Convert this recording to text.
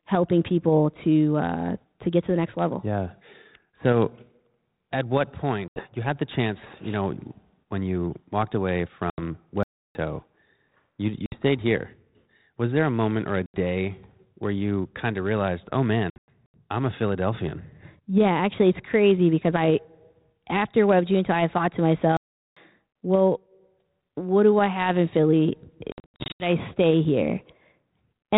helping people to uh, to get to the next level. Yeah. So, at what point you had the chance? You know, when you walked away from WebJunto, you you stayed here. Was there a moment or a day where you kind of realized, oh man, I'm a Philadelphian? Yeah, actually, it's crazy because I after WebJunto, I thought to myself, well, what do I have in Philly? Should I stay here? And